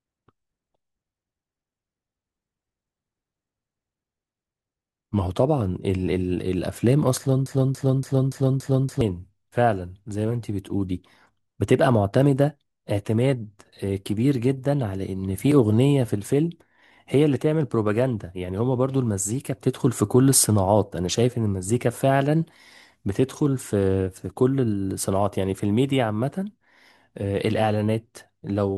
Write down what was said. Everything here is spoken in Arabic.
ما هو طبعا ال ال الافلام اصلا زمان فعلا زي ما انتي بتقولي بتبقى معتمدة اعتماد آه، كبير جدا على ان في اغنية في الفيلم هي اللي تعمل بروباجندا يعني هما برضو المزيكا بتدخل في كل الصناعات انا شايف ان المزيكا فعلا بتدخل في في كل الصناعات يعني في الميديا عامة آه، الإعلانات لو